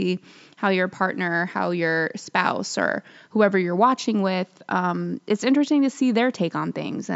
how your partner, how your spouse, or whoever you're watching with, um, it's interesting to see their take on things